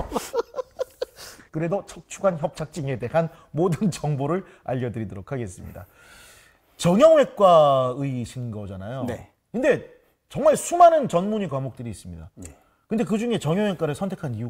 그래도 척추관 협착증에 대한 모든 정보를 알려드리도록 하겠습니다. 정형외과의신 거잖아요. 네. 근데 정말 수많은 전문의 과목들이 있습니다. 네. 근데 그 중에 정형외과를 선택한 이유가